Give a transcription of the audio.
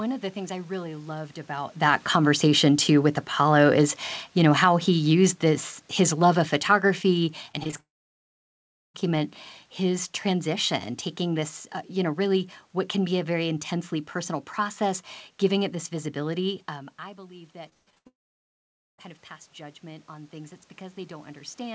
of the things I really loved about that conversation too with Apollo is, you know, how he used this his love of photography and his document his transition, taking this, uh, you know, really what can be a very intensely personal process, giving it this visibility. Um, I believe that when kind of pass judgment on things, it's because they don't understand